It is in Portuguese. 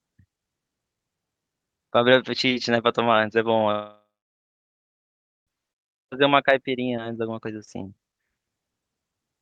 pra abrir o apetite, né? Pra tomar antes. É bom, é Fazer uma caipirinha antes, alguma coisa assim.